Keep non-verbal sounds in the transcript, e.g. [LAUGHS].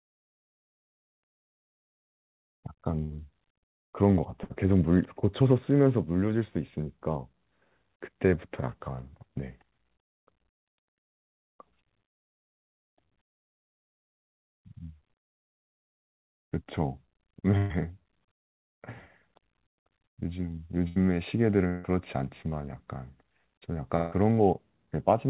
약간 그런 것 같아요. 계속 물 고쳐서 쓰면서 물려줄 수 있으니까 그때부터 약간 네. 그쵸. [LAUGHS] 네. 요즘, 요즘의 시계들은 그렇지 않지만 약간, 좀 약간 그런 거에 빠지는